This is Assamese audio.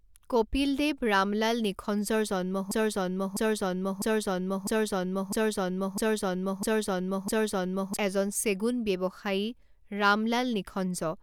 কপিলদেৱ ৰামলাল নিখঞ্জৰ জন্ম এজন চেগুন ব্যৱসায়ী ৰাম লাল নিখঞ্জ